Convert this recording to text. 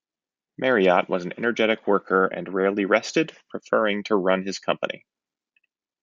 Marriott was an energetic worker and rarely rested, preferring to run his company.